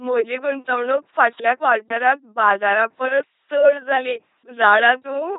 म्हजी गुंतवणूक फाटल्या क्वॉर्टरांत बाजारापरस चड जाली, जाणा तूं?